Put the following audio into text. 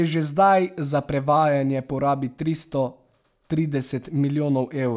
že zdaj za prevajanje porabi tristo trideset milijonov